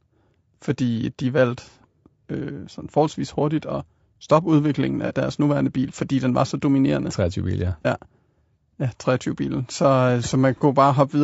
fordi de valgte øh, sådan forholdsvis hurtigt at stoppe udviklingen af deres nuværende bil, fordi den var så dominerende. 23 bil, ja. ja. Ja, 23-bilen. Så, øh, så man kunne bare hoppe